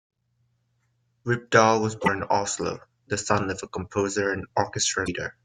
Rypdal was born in Oslo, the son of a composer and orchestra leader.